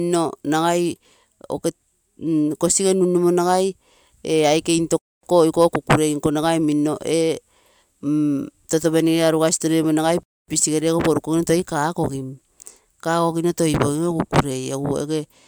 nagai ei toi kosigee nun mumo nagai ee aike intokoo ikonko kukulei nkoo nagai minno, totopeni gere arugasi, nagai pisigere porukogino nagai kagogim, kagogino toipogim. Egu ege